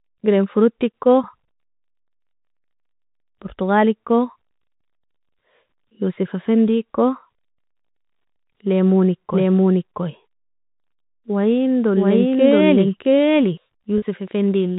Jarinfrut iko, bortogal iko, yuosif afindi iko, lemon ikoi, wa ien dolenkeli yuosif afindile.